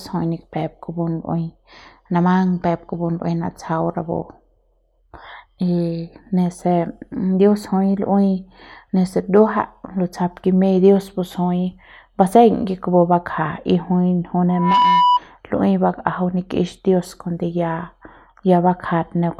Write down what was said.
jui ni pep pu lu'ui namang ni pe kupu lu'ui lutsjau kupu y nese dios jui lu'ui nese dua'ja lutsjap kimiaiñ dios pus jui baseiñ ke kupu bakja y jui jui ne ma'aiñ lu'ui ba'ajau nikix dios kuande ya ya bakjat neuk